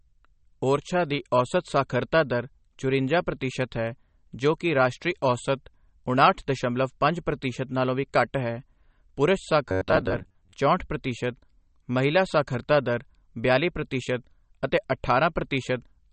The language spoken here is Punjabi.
ਓਰਛਾ ਦੀ ਔਸਤ ਸਾਖਰਤਾ ਦਰ ਚੁਰੰਜਾ ਪ੍ਰਤੀਸ਼ਤ ਹੈ, ਜੋ ਕੀ ਰਾਸ਼ਟਰੀ ਔਸਤ ਉਣਾਹਟ ਦਸ਼ਮਲਨ ਪੰਜ ਪ੍ਰਤੀਸ਼ਤ ਨਾਲੋਂ ਵੀ ਘੱਟ ਹੈ, ਪੁਰਸ਼ ਸਾਖਰਤਾ ਦਰ ਚੌਹਟ ਪ੍ਰਤੀਸ਼ਤ, ਮਹਿਲਾ ਸਾਖਰਤਾ ਦਰ ਬਿਆਲ਼ੀ ਪ੍ਰਤੀਸ਼ਤ ਅਤੇ ਅਠਾਰਾਂ ਪ੍ਰਤੀਸ਼ਤ